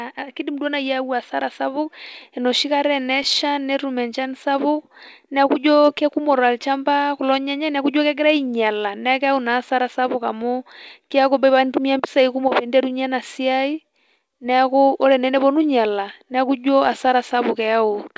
kidim duo naji ayau asara sapuk enoshi kata tenesha netum enchan sapuk niaku ijo kekumok tolchamba kulo nyanya niaku ijo kegira ainyiala naa keaku naa hasara sapuk amu ebaiki apa nintumia mpisai kumok pinterunyie ena siai neaku ore ne teneponu ainyiala niaku iji hasara sapuk eeu